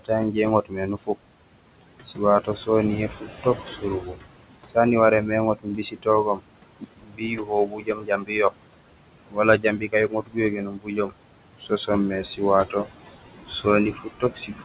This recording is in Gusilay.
yanja iŋoot mé nufuk, siwato soniyee futook surubo, saan iwaréén mé iŋoot imbi sitogoom imbi iyuhohul bujoom jambi iyook wala jambi gaŋoot guyogénoom bujoom so soomé siwato soni futook sifojiir;